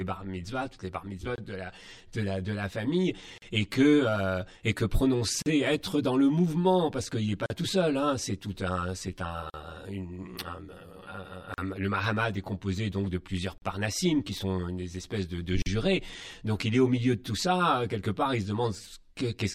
bar mitzvahs, toutes les bar mitzvahs de la, de la, de la famille, et que, et que prononcer être dans le mouvement, parce qu'il n'est pas tout seul, hein, c'est tout un, c'est un le Mahamad est composé donc de plusieurs parnassim, qui sont des espèces de, jurés. Donc il est au milieu de tout ça. Quelque part, il se demande qu'est-ce